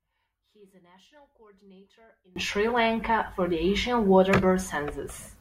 He is a national coordinator in Sri Lanka for the Asian Waterbird Census.